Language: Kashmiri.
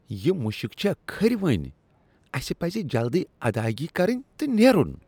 یہ مُشک چھےٚ کھرۍوٕنۍ۔ اسہِ پَزِ جلدی ادایگی كرٕنۍ تہٕ نیرُن ۔